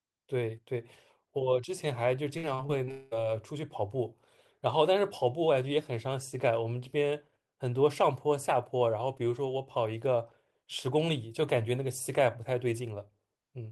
对对，我之前还就经常会那个出去跑步，然后但是跑步我感觉也很伤膝盖。我们这边很多上坡下坡，然后比如说我跑一个十公里，就感觉那个膝盖不太对劲了。嗯。